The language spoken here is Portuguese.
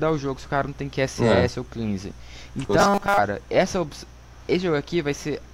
mudar o jogo se o cara não tem QSS é. ou cleanse. Então, cara, essa esse jogo aqui vai ser